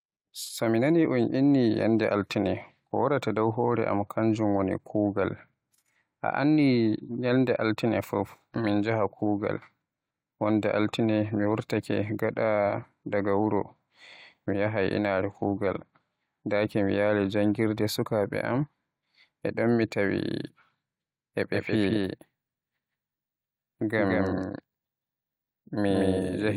So mi naani un inni nyalde Altine, ko waraata dow hore am kanjum woni kuuugal. A anndi nyalde altine fuf min jaaha kuugal. Wonde Altine mi wurtaake daga wuro mi yahay inaare kuugal, daaki mi yali janngirde sukaɓe am, e don mi tawi e ɓe fiye, ngam me